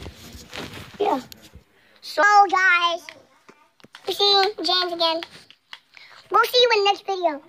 Yeah. So, guys, you see James again. We'll see you in the next video.